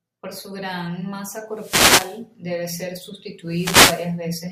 Por su gran masa corporal, debe ser sustituido varias veces